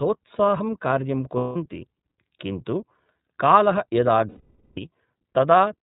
सोत्साहं कार्यं कुर्वन्ति किन्तु कालः यदा तदा